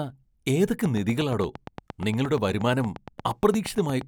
ഏതൊക്കെ നിധികളാടോ നിങ്ങളുടെ വരുമാനം അപ്രതീക്ഷിതമായി